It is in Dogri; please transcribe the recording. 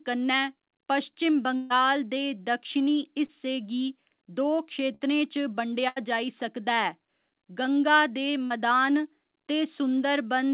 कन्नै, पश्चिम बंगाल दे दक्षिणी हिस्से गी दो क्षेत्रें च बंडेआ जाई सकदा हैः गंगा दे मदान ते सुंदरबन